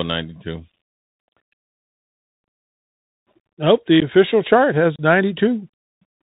92. Nope, the official chart has 92.